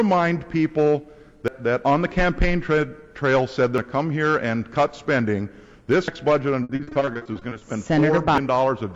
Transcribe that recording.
remind people that, that on the campaign tra trail said they to come here and cut spending. This next budget under these targets is going to spend Senator $4 Bakk. billion dollars of